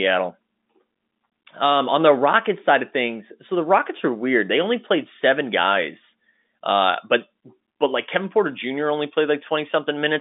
Seattle. Um, on the Rockets side of things, so the Rockets are weird. They only played seven guys, uh, but but like Kevin Porter Jr. only played like 20 something minutes,